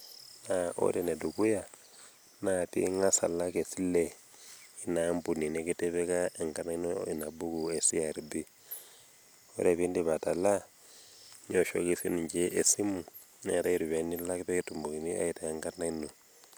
naa ore nedukuya naa piingas alak esile eina ampuni nekitipika enkarna ino ina buku e  CRB. Ore piindip atalaa nioshoki sininche esimu, neetai iropiani nilak peetumokini aitau enkarna ino